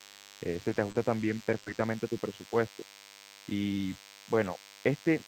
eh, se te ajusta también perfectamente a tu presupuesto. Y bueno, este